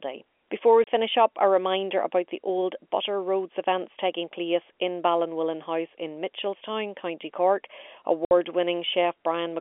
Before we finish up, a reminder about the old Butter Roads events taking place in Ballinwillin House in Mitchelstown, County Cork. Award winning chef Brian